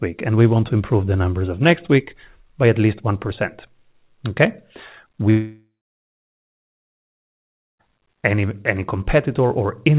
week and we want to improve the numbers of next week by at least 1% okay we any any competitor or